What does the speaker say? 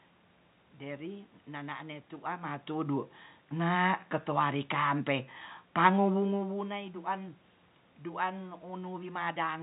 deri nana be tu a matu du na keteari kampe pamu wumu-wunai duan-duan punu wimadangou